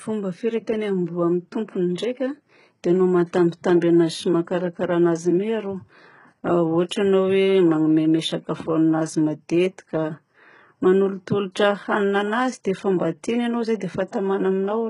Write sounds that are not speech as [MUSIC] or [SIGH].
fomba firetan'ny amboa amin'ny tompony ndraika a: dia ianao mahatambitamby anazy sy mahakarakara anazy mi arô [HESITATION] ohatra anao hoe magnomeme sakafo anazy matetika a, manolotolotra hanina anazy dia efa mba tiany anao izay dia efa tamana aminao